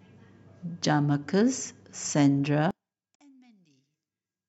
Jamarcus Sandra and Mandy